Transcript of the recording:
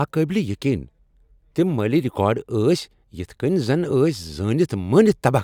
ناقٲبلِہ یقین! تِم مٲلی رکارڈ ٲسۍ یتھ کٔنۍ زن ٲسۍ زٲنتھ مٲنتھ تباہ